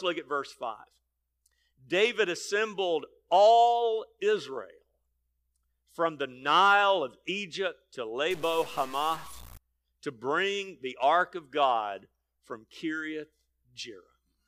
look at verse 5. David assembled all Israel from the Nile of Egypt to Lebo Hamath to bring the ark of God from Kiriath Jearim.